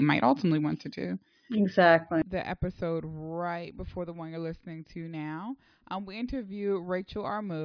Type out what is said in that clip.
might ultimately want to do. Exactly. The episode right before the one you're listening to now, um, we interviewed Rachel Armu.